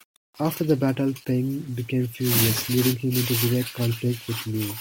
After the battle Peng became furious, leading him into direct conflict with Liu.